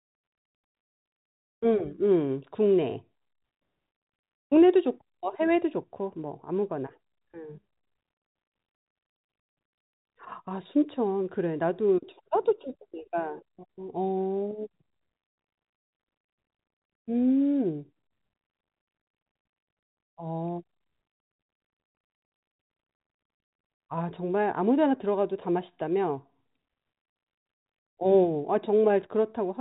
응, 응, 국내. 국내도 좋고, 뭐 해외도 좋고, 뭐 아무거나. 음. 아, 순천. 그래. 나도 전라도 출신이니까. 어, 어, 음. 어, 아, 정말 아무 데나 들어가도 다 맛있다며? 어, 아, 정말 그렇다고